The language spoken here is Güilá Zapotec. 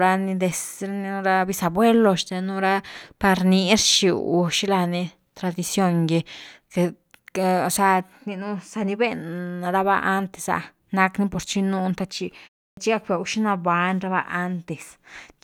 ra, bisabuelo xthenu ra par ni rxiu xila ni tradición gy, osea, rninu za ni ben r’va antes ah nap ni por chinun te cbihack bew xina buani rava antes